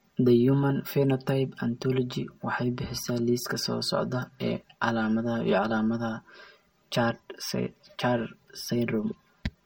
The Human Phenotype Ontology waxay bixisaa liiska soo socda ee calaamadaha iyo calaamadaha Char syndrome.